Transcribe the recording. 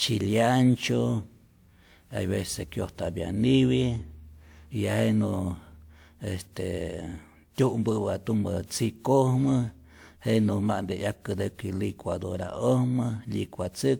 chileancho, hay vece kyojtapya niwi, ya jenä este tyu'mpäpa tumä tzikojmä, jenä ma'nte 'yajkätäki licuadora'ojmä, lyicuatzäkpa,